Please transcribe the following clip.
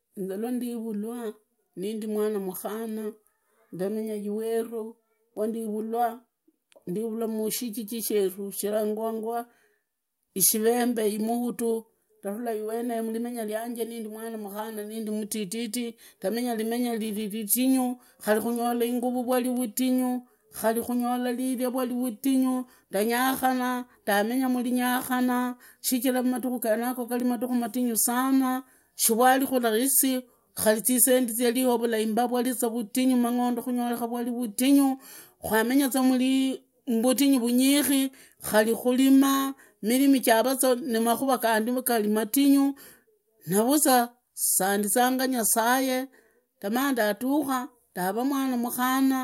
Inze nendirulwa nindimwana muriana ndamenyaiwera, wandirulwa, ndirulwa mu shijiji sheru, shirangwangwa, isherembe imuhutu, ndarula iweneo marimenya ryanje nindi mwana mahhana nindi, mntitii ndamenya rimenya ntinyu khari kunyola inguvu vwari vutinyu khari kunyola rirya ryari vutinyu ndanyakanaa, ndamenyaa murinyakana, shijira madimu genago gari madinyu sana, shirwarinurahisi khari zisendi zyarinu vulai mba vwari za vudinyu mang’ondo hunyoreha vwari vudinyu, kwamenya za mbandiyu vunyikhi, khari hurima mirimi zyara za makuva gandi za madinyu naruza sandizanga nyasaye gamaa ndadukha ndaraa mwana muhhana